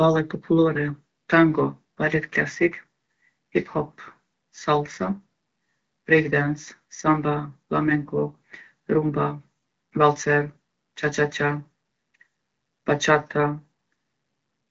Valle popullore, tango, balet klasik, hiphop, sallsa, brejkdens, samba, fllamengo, rumba, vallcer, qa qa qa, baqata,